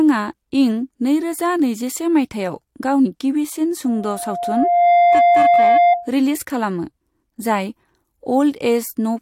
इं नैरोजा नैजिसे माइथायाव गावनि गिबिसिन सुंद' सावथुन कुक्कुरखौ रिलिज खालामो, जाय अ'ल्ड एज